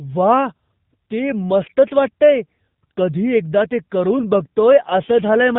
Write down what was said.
व्वा, ते मस्तच वाटतंय! कधी एकदा ते करून बघतोय असं झालंय